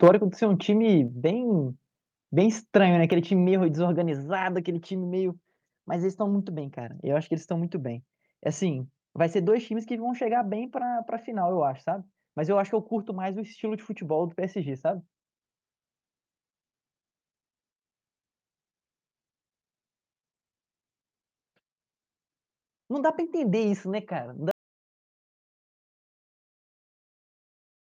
histórico de ser um time bem, bem estranho, né? Aquele time meio desorganizado, aquele time meio. Mas eles estão muito bem, cara. Eu acho que eles estão muito bem. Assim, vai ser dois times que vão chegar bem pra, pra final, eu acho, sabe? Mas eu acho que eu curto mais o estilo de futebol do PSG, sabe? Não dá pra entender isso, né, cara? Não dá-